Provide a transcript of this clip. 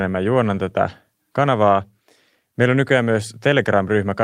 mä juonnan tätä kanavaa. Meillä on nykyään myös Telegram-ryhmä,